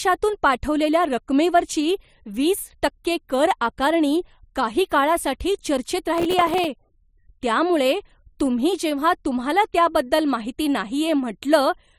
पाठवलेल्या रकमेवरची वीस टक्के कर आकारणी काही काळासाठी चर्चेत राहिली आहे, त्यामुळे तुम्ही जेव्हा तुम्हाला त्याबद्दल माहिती नाहीये म्हटलं